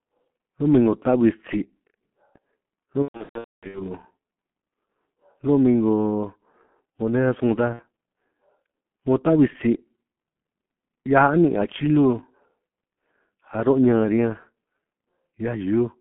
ro'min 'ngo ta'hui tsi' ro'min 'ngo ta'hui hiu, ro'min 'ngo nej rasun ta 'ngo ta'hui tsi', hiaj a'nin' nga chilu aro' ñan riñanj 'hiaj hiuj,